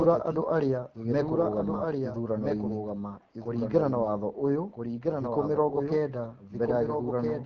ũteti gĩgũthura andũ arĩa mekũrũgama ithurano-inĩ kũringana na watho ũyũ thikũ mĩrongo kenda